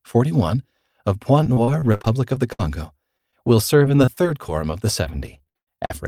41, of Pointe Noire, Republic of the Congo, will serve in the third quorum of the 70, Africa